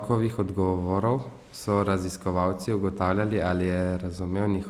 otrokovih odgovorov so raziskovalci ugotavljali, ali je razumel